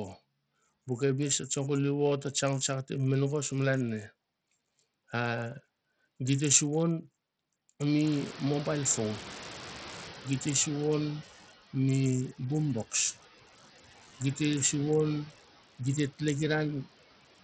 bu kepnets ta tsongalivo ta tsang vatsakte mi menagas malan ne a gi te suvon mi mobile phone, gi te suvon mi boom box, gi te suvon, gi te tlekiran